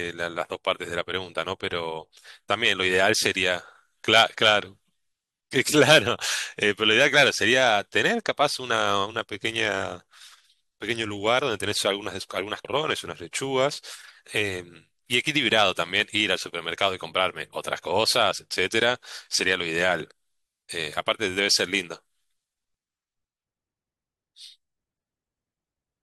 la- las dos partes de la pregunta, ¿no? Pero también lo ideal sería, cla- claro, que claro, eh, pero lo ideal, claro, sería tener capaz una, una pequeña, pequeño lugar donde tenés algunas, algunas morrones, unas lechugas, em, y equilibrado también ir al supermercado y comprarme otras cosas, etcétera, sería lo ideal. Eh, aparte debe ser lindo.